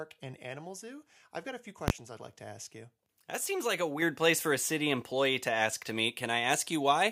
Park and Animal Zoo. I've got a few questions I'd like to ask you. That seems like a weird place for a city employee to ask to meet. Can I ask you why?